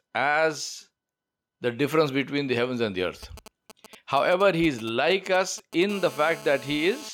as the difference between the heavens and the earth. However, he is like us in the fact that he is